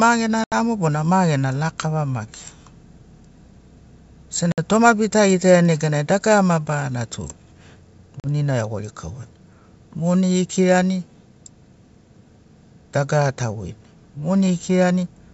ma gena namo ma gena lakava gena namo lekenai tu vevaga kava namori eveini eduru namori eveini vanugai botanuni maiga mamina asi bogabi gitakauani senagi goi wans citi nuganai botanuni neganai dagara mabarana mai garo burena gaburenai moni gesi vau goi bogani namoni moni gesi goi botanu namoni moni bekirani dagara bovoini moni bekirani